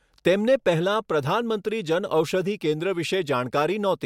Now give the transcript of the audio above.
તેમને પહેલાં પ્રધાનમંત્રી જનઔષધિ કેન્દ્ર વિશે જાણકારી નહોતી.